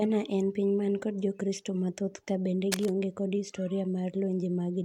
Ghana en piny man kod jokristu mathoth ka bende gionge kod historiya mar lwenje mag